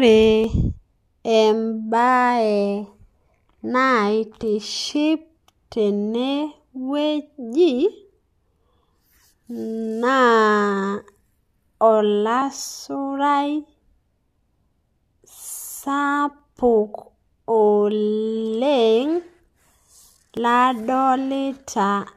Ore enabae naitiship tenewueji, naa olasurai sapuk oleng, ladolito